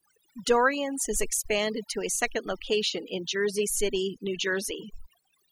Dorrian's has expanded to a second location in Jersey City, New Jersey.